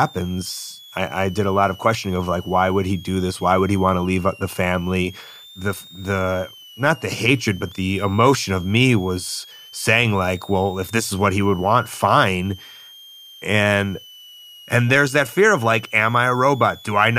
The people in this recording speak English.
happens, I, I did a lot of questioning of like, why would he do this? Why would he want to leave the family? The, the not the hatred, but the emotion of me was saying like, well, if this is what he would want, fine. And and there's that fear of like, am I a robot? Do I